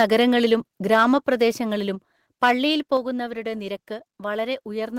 നഗരങ്ങളിലും ഗ്രാമപ്രദേശങ്ങളിലും പള്ളിയില്‍ പോകുന്നവരുടെ നിരക്ക് വളരെ ഉയർന്നതാണ്.